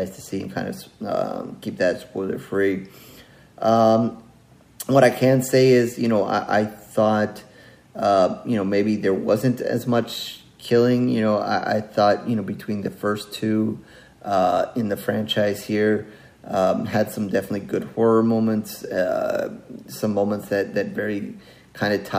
to see and kind of um, keep that spoiler free um, what i can say is you know i, I thought uh, you know maybe there wasn't as much killing. You know, I, I thought, you know, between the first two uh, in the franchise here, um, had some definitely good horror moments, uh, some moments that, that very kind of